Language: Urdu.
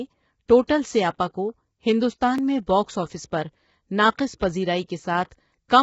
ٹوٹل سیاپا کو ہندوستان میں باکس آفس پر ناقص پذیرائی کے ساتھ کم